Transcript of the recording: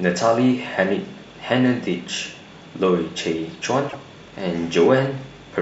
Natalie Hennedige Loy Chye Chuan and Joan